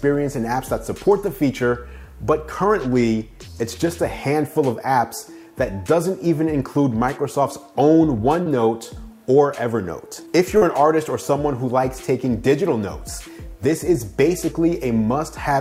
experience in apps that support the feature, but currently, it's just a handful of apps that doesn't even include Microsoft's own OneNote or Evernote. If you're an artist or someone who likes taking digital notes, this is basically a must-have